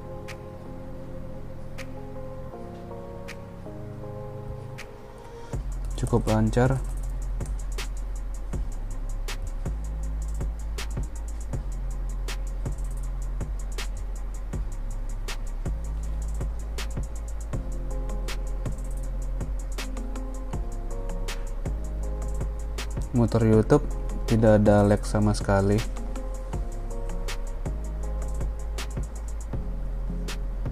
cukup lancar motor YouTube tidak ada lag sama sekali